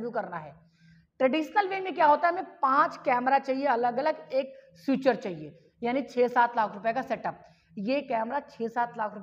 करना है traditional way में क्या होता है हमें पांच कैमरा चाहिए अलग अलग एक स्विचर चाहिए यानी छः सात लाख रुपए का सेटअप ये कैमरा छः सात लाख रुपए